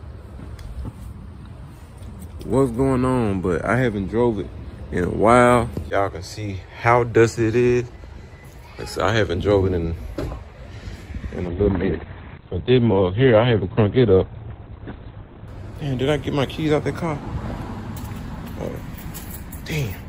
what's going on, but I haven't drove it in a while. Y'all can see how dusty it is. So I haven't drove it in, in a little minute. But this mug here, I haven't cranked it up. Damn, did I get my keys out the car? Oh, damn.